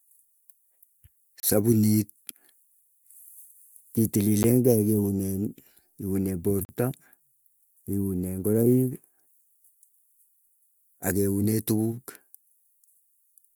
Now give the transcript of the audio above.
Sapunit kitililengei keunen keune porta keune ngoroik, ak keune tukuk.